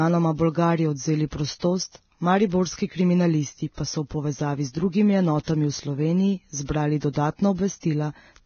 Bolgarije odvzeli prostost, mariborski kriminalisti pa so v povezavi z drugimi enotami v Sloveniji zbrali dodatna obvestila